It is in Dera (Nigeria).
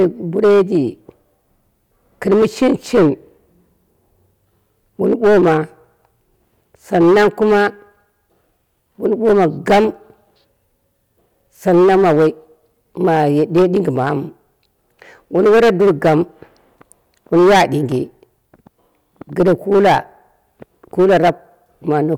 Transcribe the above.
bɨredi gɨn mɨ shinshin, wun ɓoma san nan kuma wun ɓoma gam sannan ma woi ma loi ɗingi mamu. wun wora dur gam wuu ya dingi gɨn kula, kula raap, kula raap ma